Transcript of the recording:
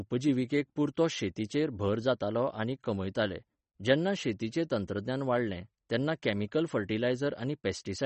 उपजिविके पुरतो शेतीचेर भर जातालो आनी कमयताले. जेन्ना शेतीचें तंत्रज्ञान वाडलें, तेन्ना कॅमिकल फर्टिलायझर आनी पॅस्टिसायड़्स